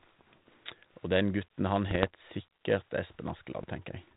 Og den gutten, han het sikkert Espen Askeladd, tenker jeg.